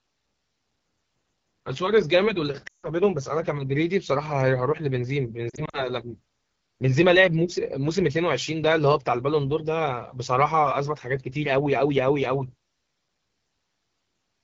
سواريز جامد والاختلاف ما بينهم بس انا كمدريدي بصراحه هي- هروح لبنزيما بنزيما لما بنزيما لعب موسم موسم 22 ده اللي هو بتاع البالون دور ده بصراحه اثبت حاجات كتير قوي قوي قوي قوي